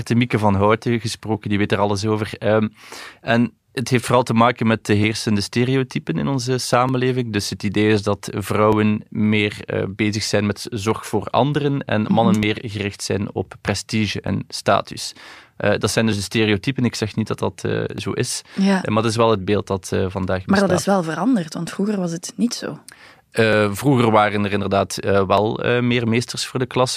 Mieke van Houten gesproken, die weet er alles over. Ehm, en het heeft vooral te maken met de heersende stereotypen in onze samenleving. Dus het idee is dat vrouwen meer eh, bezig zijn met zorg voor anderen en mhm. mannen meer gericht zijn op prestige en status. Eh, dat zijn dus de stereotypen. Ik zeg niet dat dat eh, zo is. Ja. maar dat is wel het beeld dat vandaag bestaat. Maar dat is wel veranderd, want vroeger was het niet zo. Eh, vroeger waren er inderdaad eh, wel eh, meer meesters voor de klas,